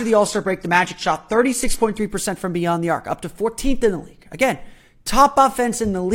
the All Star break, the Magic shot 36.3% from beyond the arc, up to 14th in the league. Again, top offense in the